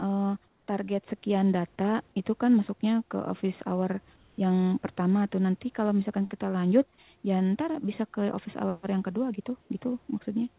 eh, target sekian data itu kan masuknya ke office hour yang pertama tuh nanti kalau misalkan kita lanjut ya ntar bisa ke office hour yang kedua gitu gitu maksudnya